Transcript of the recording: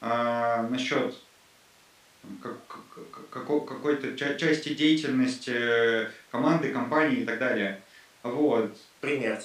э, насчет там, как, как, как, какой-то ча- части деятельности э, команды, компании и так далее. Вот. Пример